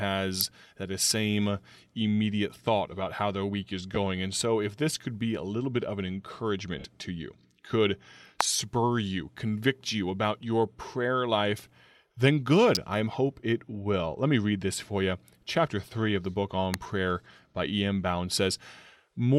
has that same immediate thought about how their week is going. And so if this could be a little bit of an encouragement to you, could spur you, convict you about your prayer life, then good. I hope it will. Let me read this for you. Chapter 3 of the book on prayer by E.M. Bound says,